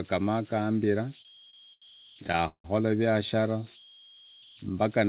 gamaa gambira ndakhola vyashara mbaka